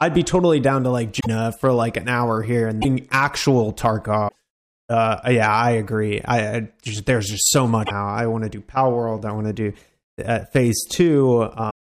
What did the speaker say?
i'd be totally down to like arena for like an hour here and doing actual tarkov uh, yeah, I agree. I, I just, there's just so much now. I want to do Palworld. I want to do at phase two,